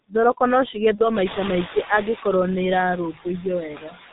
Thoroko no cigethwo maita maingĩ angĩkorwo nĩirarũmbũiyo wega.